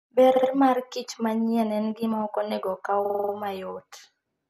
Ber mar kich manyien en gima ok onego okaw mayot.